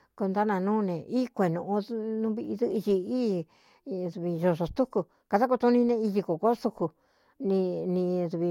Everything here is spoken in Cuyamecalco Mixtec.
kontánaa núu ne í kueꞌen nūꞌu nviꞌi dɨ́ꞌxi íi vi zoso stúku kadákutu ni ne idi kokó suku n vi